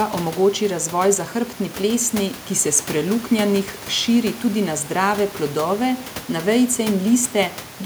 omogoči razvoj zahrbtni plesni, ki se s preluknjanih širi tudi na zdrave plodove, na vejice in liste,